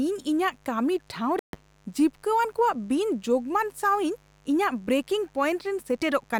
ᱤᱧ ᱤᱧᱟᱹᱜ ᱠᱟᱹᱢᱤ ᱴᱷᱟᱶ ᱡᱤᱯᱠᱟᱹᱣᱟᱱ ᱠᱚᱣᱟᱜ ᱵᱤᱱᱼᱡᱳᱜᱽᱢᱟᱱ ᱥᱟᱶ ᱤᱧ ᱤᱧᱟᱹᱜ ᱵᱨᱮᱠᱤᱝ ᱯᱚᱭᱮᱱᱴ ᱨᱤᱧ ᱥᱮᱴᱮᱨᱚᱜ